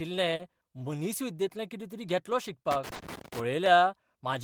दिशिल्लें मनीसविद्येंतली कितें तरी घेतलो शिकपाक, पळयल्या म्हाज्या